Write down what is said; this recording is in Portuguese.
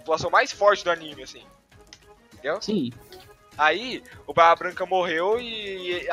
tripulação mais forte do anime, assim. Entendeu? Sim. Aí, o Barba Branca morreu e